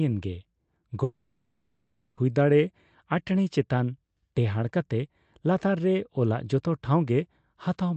ᱡᱟᱦᱟᱭᱮᱱᱜᱮ, ᱦᱩᱭᱫᱟᱲᱮ ᱟᱴᱷᱲᱮ ᱪᱮᱛᱟᱱ ᱴᱮᱸᱦᱟᱰ ᱠᱟᱛᱮ ᱞᱟᱛᱟᱨ ᱨᱮ ᱚᱞᱟᱜ ᱡᱚᱛᱚ ᱴᱷᱟᱣᱜᱮ ᱦᱟᱛᱟᱣ